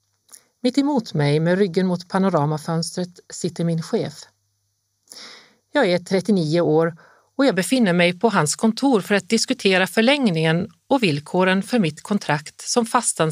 Mitt emot mig med ryggen mot panoramafönstret sitter min chef. Jag är 39 år och jag befinner mig på hans kontor för att diskutera förlängningen och villkoren för mitt kontrakt som fastanställd